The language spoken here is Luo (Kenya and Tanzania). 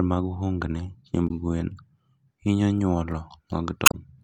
mag hungne chiemb gwen hinyo nyuolo mag